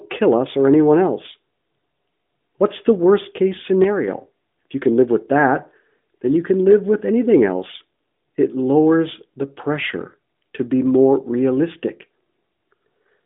kill us or anyone else. What's the worst case scenario? If you can live with that, then you can live with anything else. It lowers the pressure to be more realistic.